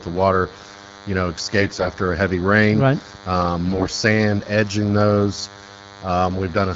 the water, you know, escapes after a heavy rain. Right. Um, more sand edging those. Um, we've done a